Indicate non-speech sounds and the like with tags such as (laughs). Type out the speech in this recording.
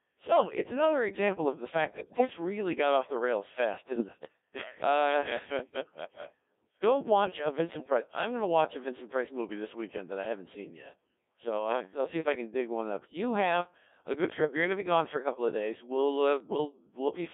so it's another example of the fact that this really got off the rails fast, didn't it? Uh, (laughs) go watch a Vincent Price. I'm going to watch a Vincent Price movie this weekend that I haven't seen yet. So okay. I'll, I'll, see if I can dig one up. You have a good trip. You're going to be gone for a couple of days. We'll uh, we'll we'll be